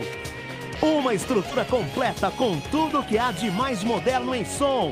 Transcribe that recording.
Uma estrutura completa com tudo que há de mais moderno em som,